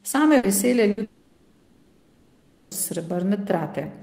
Same vesele ljudske srebrne trate.